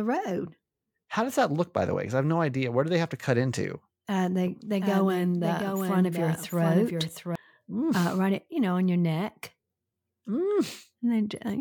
road. How does that look, by the way? Because I have no idea. Where do they have to cut into? Uh, they they go in the front of your throat, uh, right, at, you know, on your neck. Oof. Mm. And then, uh,